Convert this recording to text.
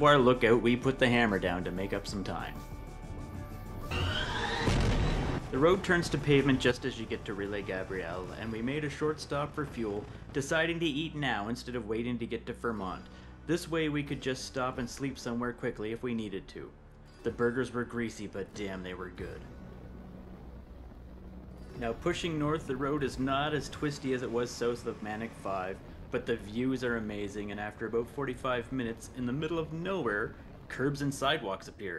lookout, we put the hammer down to make up some time. The road turns to pavement just as you get to Relais Gabriel, and we made a short stop for fuel, deciding to eat now instead of waiting to get to Fermont. This way we could just stop and sleep somewhere quickly if we needed to. The burgers were greasy, but damn they were good. Now pushing north, the road is not as twisty as it was south of Manic 5, but the views are amazing, and after about 45 minutes, in the middle of nowhere, curbs and sidewalks appeared.